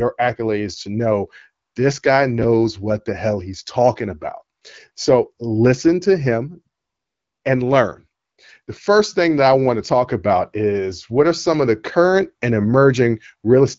your accolades to know this guy knows what the hell he's talking about. So listen to him and learn. The first thing that I want to talk about is what are some of the current and emerging real